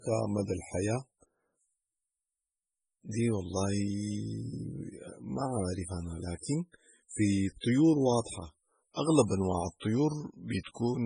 مدي الحياه دي والله ما عارف انا لكن في الطيور واضحه اغلب انواع الطيور بتكون